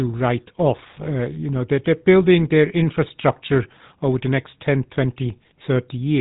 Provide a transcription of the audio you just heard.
to write off. Uh, you know, they're, they're building their infrastructure over the next 10, 20, 30 years.